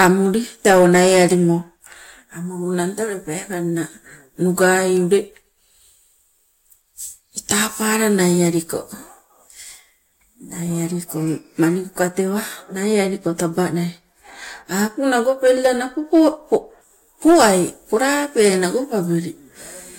andi tee o naialimo. Amulunang tee ule peekanna nugai ule mitabala naialiko, naialikong manikuka tewa naialiko taba nai, apu nagopelila napo powai pola apeai nagopabili